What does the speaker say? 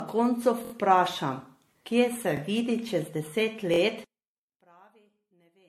koncu vprašam, kje se vidi čez deset let, pravi: "Ne vem.